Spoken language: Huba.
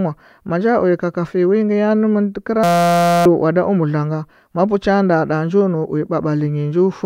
wa ma nja uya kakafɚu nyi wi ngɚ ya nɚmɚn tɚkɚra miro owada u mbudla nga ma puchi nda ɗa njo nau uya ɓaɓɚl nyi njo